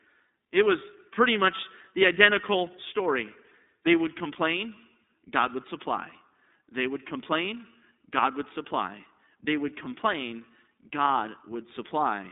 It was pretty much the identical story. They would complain, God would supply. They would complain, God would supply. They would complain, God would supply.